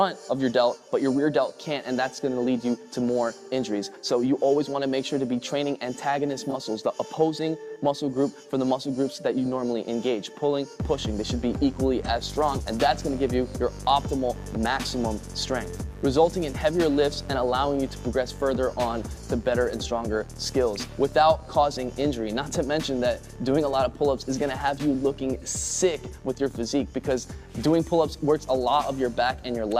of your delt, but your rear delt can't, and that's gonna lead you to more injuries. So you always wanna make sure to be training antagonist muscles, the opposing muscle group from the muscle groups that you normally engage. Pulling, pushing, they should be equally as strong, and that's gonna give you your optimal maximum strength resulting in heavier lifts and allowing you to progress further on to better and stronger skills without causing injury. Not to mention that doing a lot of pull-ups is gonna have you looking sick with your physique because doing pull-ups works a lot of your back and your